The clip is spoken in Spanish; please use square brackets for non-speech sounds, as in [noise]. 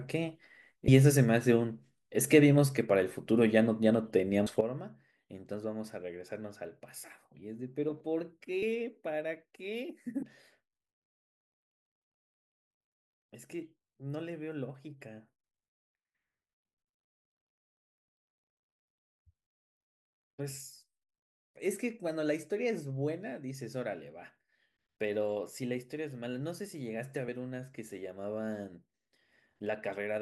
qué? Y eso se me hace un, es que vimos que para el futuro ya no, ya no teníamos forma, entonces vamos a regresarnos al pasado. Y es de, ¿pero por qué? ¿Para qué? [laughs] Es que no le veo lógica. Pues es que cuando la historia es buena, dices, órale, va. Pero si la historia es mala, no sé si llegaste a ver unas que se llamaban La carrera